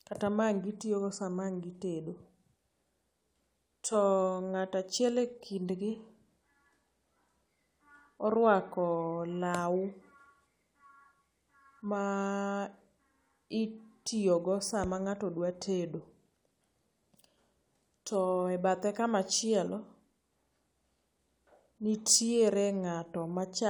kata ma ang gi tiyo go saa ma ang gi tedo. To ngtao achiel e kind gi orwako law ma itiyo go saa ma ngato dwa tedo e bathe kama chielo nitiere ngato ma